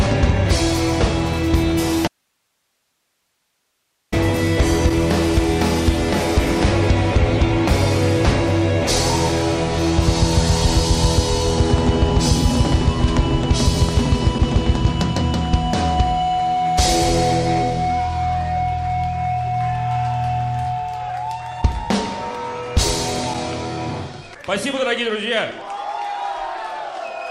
Спасибо, дорогие друзья.